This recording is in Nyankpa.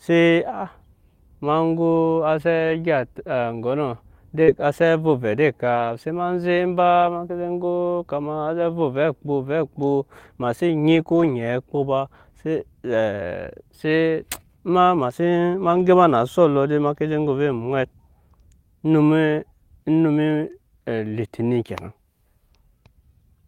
sai ma go á gya oŋgɔnɔ á zɛ vɛ ovɛ ed'eka se ma zek ba ma zɛ go kama á zɛ vɛ ovɛ akpo ovɛ akpo ma xsen nyi ko oŋɛ kpo ba ema gema na asu alɔ die ma ke je go ovɛ emwɛt onume onume olitini kenan